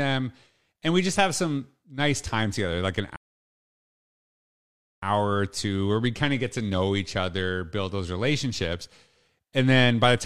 them, and we just have some nice time together, like an hour or two, where we kind of get to know each other, build those relationships, and then by the